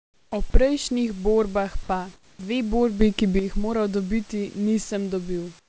O prejšnjih borbah pa: "Dve borbi, ki bi jih moral dobiti, nisem dobil.